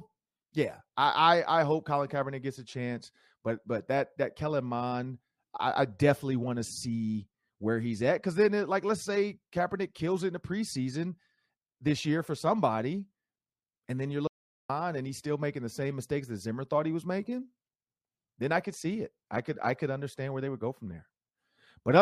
yeah, I, I, I hope Colin Kaepernick gets a chance, but but that that Kellen Mond. I, I definitely want to see where he's at. Because then, it, uh, like, let's say Kaepernick kills in the preseason this year for somebody, and then you're looking mine, and he's still making the same mistakes that Zimmer thought he was making. Then I could see it. I could I could understand where they would go from there. But up